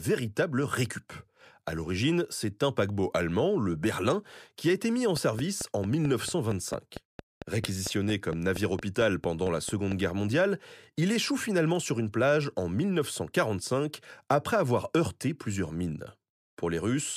véritable récup. À l'origine, c'est un paquebot allemand, le Berlin, qui a été mis en service en 1925. Réquisitionné comme navire hôpital pendant la Seconde Guerre mondiale, il échoue finalement sur une plage en 1945 après avoir heurté plusieurs mines. Pour les Russes,